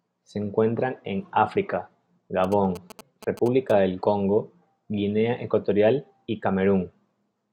Se encuentran en África: Gabón, República del Congo, Guinea Ecuatorial y Camerún.